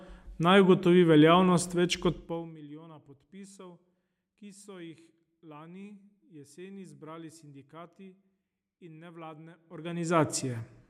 naj ugotovi veljavnost več kot pol milijona podpisov, ki so jih lani jeseni zbrali sindikati in nevladne organizacije.